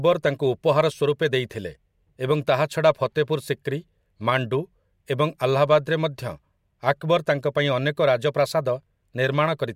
ତାଙ୍କୁ ଉପହାର ସ୍ୱରୂପେ ଦେଇଥିଲେ, ଏବଂ ତାହା ଛଡ଼ା ଫତେପୁର ସିକ୍ରି, ମାଣ୍ଡୁ ଏବଂ ଆହ୍ଲାବାଦରେ ମଧ୍ୟ ଆକବର ତାଙ୍କ ପାଇଁ ଅନେକ ରାଜପ୍ରାସାଦ ନିର୍ମାଣ କରିଥିଲେ